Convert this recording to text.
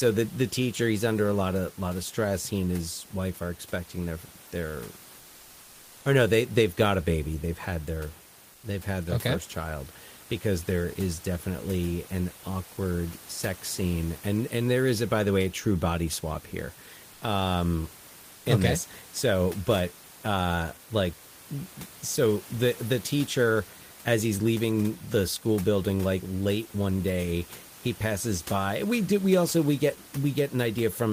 so the the teacher he's under a lot of lot of stress. He and his wife are expecting their their or no they they've got a baby. They've had their they've had their okay. first child because there is definitely an awkward sex scene and and there is a by the way a true body swap here um in okay. this so but uh like so the the teacher as he's leaving the school building like late one day he passes by we do we also we get we get an idea from